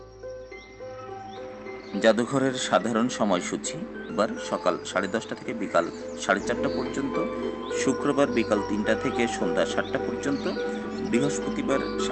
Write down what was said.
জাদুঘরের সাধারণ সময়সূচি সকাল সাড়ে দশটা থেকে বিকাল সাড়ে চারটা পর্যন্ত শুক্রবার বিকাল তিনটা থেকে সন্ধ্যা সাতটা পর্যন্ত বৃহস্পতিবার